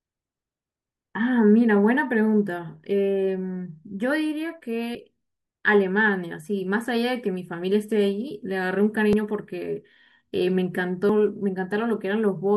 Ah, mira, buena pregunta. Em, yo diría que Alemania, sí, más allá de que mi familia esté allí, le agarré un cariño porque eh, me encantó, me encantaron lo que eran los